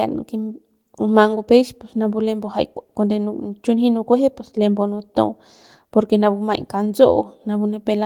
ma ngupex pus napu lembu jay cuando chunji nukueje pus lembu nutu porque napu maiñ kantsu'u napu nipem